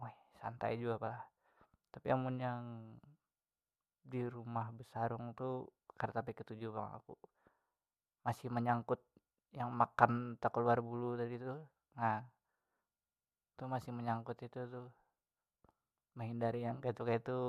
mah santai jua lah, tapi amun yang di rumah, besarung tu kada tapi ketuju pang aku, masih menyangkut yang makan takaluar bulu tadi tu nah, tu masih manyangkut itu tu mehindari yang kayatu kayatu,